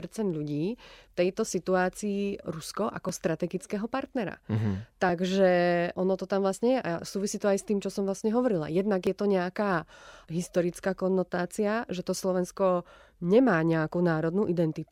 ľudí v tejto situácii Rusko ako strategického partnera. Mm-hmm. Takže ono to tam vlastne je a súvisí to aj s tým, čo som vlastne hovorila. Jednak je to nejaká historická konotácia, že to Slovensko nemá nejakú národnú identitu,